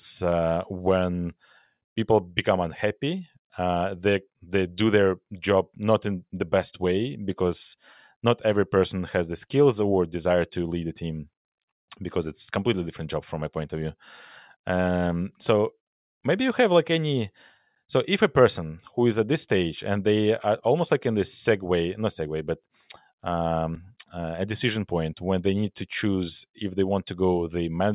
uh, when people become unhappy uh, they they do their job not in the best way because not every person has the skills or desire to lead a team because it's completely different job from my point of view um, so maybe you have like any so if a person who is at this stage and they are almost like in this segue not segue but um, uh, a decision point when they need to choose if they want to go the management